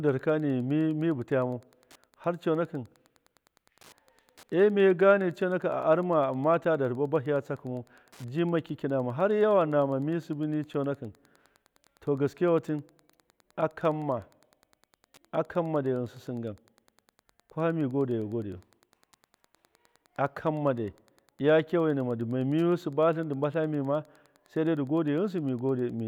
darhika ni mi batayamau har coonakt amiyee gand coonaki a aramata darhit babahtjia tsakum dii makyakinama har yawa nama mi sibi niya coonakt to gaskiya wat’’s akamma akammade shtrisin stngan kwami godeya godayou akammadee ndi gadcc gan hin sharoho ni ma subadu tin gode gntnsi mi godee